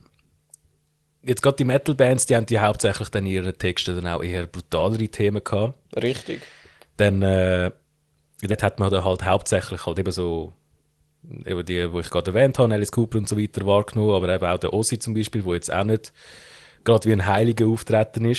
jetzt gerade die Metal-Bands, die haben die hauptsächlich dann in ihren Texten dann auch eher brutalere Themen gehabt. Richtig. Dann äh, in der hat man dann halt hauptsächlich halt eben so eben die, wo ich gerade erwähnt habe, Alice Cooper und so weiter wahrgenommen, aber eben auch der Ossi zum Beispiel, wo jetzt auch nicht gerade wie ein Heiliger auftreten ist.